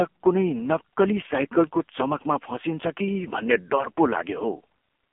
कुनै नक्कली साइकलको चमकमा फसिन्छ कि भन्ने डर पो लाग्यो हौ।